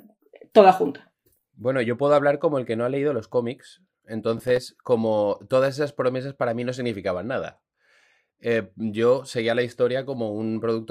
toda junta. Bueno, yo puedo hablar como el que no ha leído los cómics, entonces como todas esas promesas para mí no significaban nada. Eh, yo seguía la historia como un producto